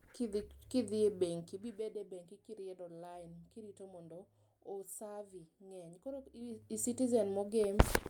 kidhi kidhi e bengi kibede bengi kiriedo lain kirito mondo osavi ng'eny. Koro e-citizen mogem